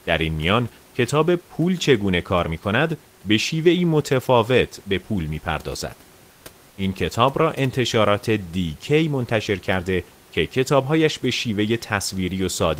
در این میان کتاب پول چگونه کار می کند به شیوه متفاوت به پول می پردازد. این کتاب را انتشارات دیکی منتشر کرده که کتابهایش به شیوه تصویری و ساده